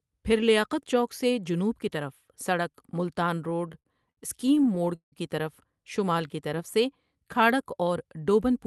پھر لیاقت چوک سے جنوب کی طرف سڑک ملتان روڈ سکیم موٖڑ کی طرف شمال کی طرف سے کھاڑک اورڈوبن